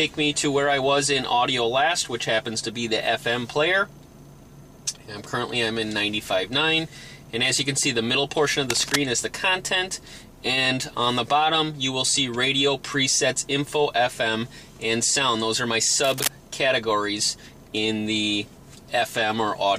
take me to where I was in audio last, which happens to be the FM player. I'm currently I'm in 95.9. And as you can see, the middle portion of the screen is the content, and on the bottom you will see radio presets info FM and sound those are my subcategories in the FM or audio